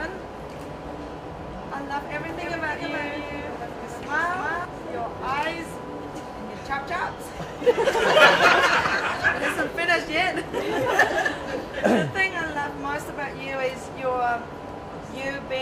I love everything about you. I love your smile, your eyes. Chop chops. it isn't finished yet. the thing I love most about you is your you